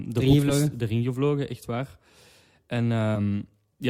de, de gevlogen, echt waar. En ehm,